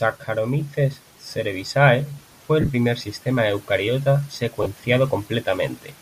Saccharomyces cerevisiae fue el primer sistema eucariota secuenciado completamente.